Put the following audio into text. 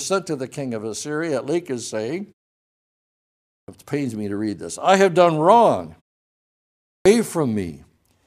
sent to the king of Assyria at Lachish, saying, it pains me to read this. I have done wrong. away from me.